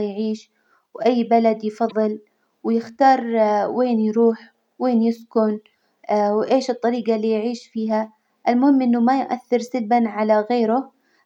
يعيش، وأي بلد يفضل، ويختار وين يروح، وين يسكن، وإيش الطريجة اللي يعيش فيها، المهم إنه ما يؤثر سلبا على غيره،